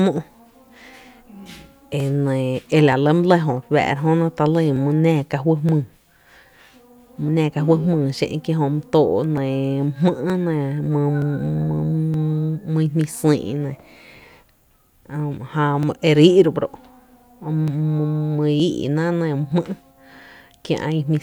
‘móó’, enɇɇ e la re lɇ my lɇ my lɇ jö re fáá’ ra jö nɇ ta lýn my nⱥⱥ ka juý jmyy, my nⱥⱥ ka juý jmyy xé’n ki jö my tóó’ mý jmý’ nɇ, mý my, my, mý ijmí xÿÿ’ nɇ, jää e ríí’ ro’ báro’ jö my íí’ná mý jmý’ kiä’ i jmí